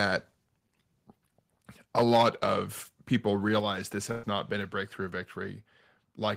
that a lot of people realize this has not been a breakthrough victory like